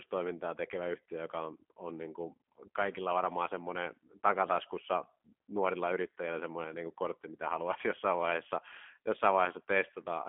sijoitustoimintaa tekevä yhtiö, joka on, on niin kuin kaikilla varmaan semmoinen takataskussa nuorilla yrittäjillä semmoinen niin kortti, mitä haluaisi jossain vaiheessa, jossain vaiheessa testata